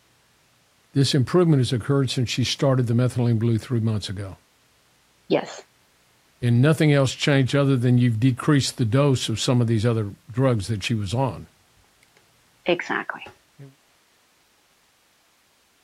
This improvement has occurred since she started the methylene blue three months ago. Yes. And nothing else changed other than you've decreased the dose of some of these other drugs that she was on. Exactly. And what has the neurologist said about this?